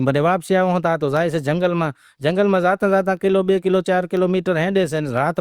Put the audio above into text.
میڑا لاگوا شروع تھے گیا کو کنبھ رو میڑو شئہ کو شیو شنکر